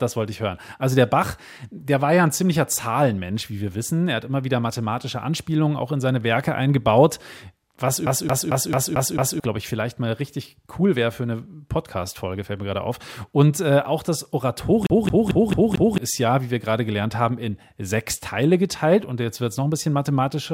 Das wollte ich hören. Also der Bach, der war ja ein ziemlicher Zahlenmensch, wie wir wissen. Er hat immer wieder mathematische Anspielungen auch in seine Werke eingebaut. Was übrigens glaube ich, vielleicht mal richtig cool wäre für eine Podcast-Folge, fällt mir gerade auf. Und äh, auch das Oratorium ist ja, wie wir gerade gelernt haben, in sechs Teile geteilt. Und jetzt wird es noch ein bisschen mathematischer.